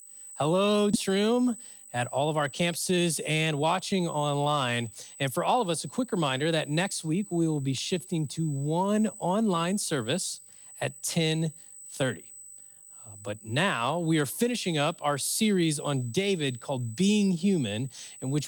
Hello this room, at all of our campuses, and watching online. And for all of us, a quick reminder that next week we will be shifting to one online service at 10:30. Uh, but now we are finishing up our series on David called Being Human, in which